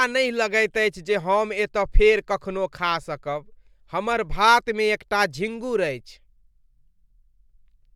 नहि लगैत अछि जे हम एतऽ फेर कखनो खा सकब, हमर भातमे एकटा झींगुर अछि।